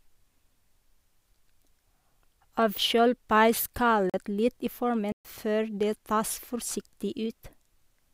Avkjøl pai-skallet litt i formen før det tas forsiktig ut.